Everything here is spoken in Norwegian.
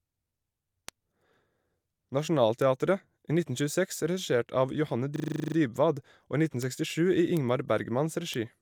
Nationaltheatret, i 1926 regissert av Johanne Dybwad og i 1967 i Ingmar Bergmans regi.